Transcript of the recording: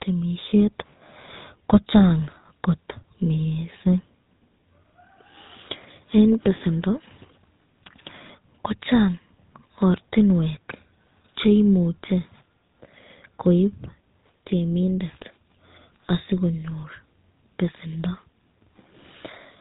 temisiet ko chang kot miising en besendo ko chang ortinwek cheimuche koip temindet asikonyor besendo